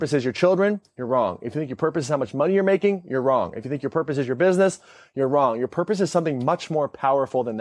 is your children, you're wrong. If you think your purpose is how much money you're making, you're wrong. If you think your purpose is your business, you're wrong. Your purpose is something much more powerful than